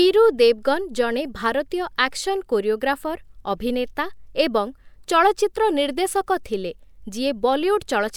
ବୀରୁ ଦେବଗନ ଜଣେ ଭାରତୀୟ action choreographer, ଅଭିନେତା ଏବଂ ଚଳଚ୍ଚିତ୍ର ନିର୍ଦ୍ଦେଶକ ଥିଲେ, ଯିଏ ବଲିଉଡ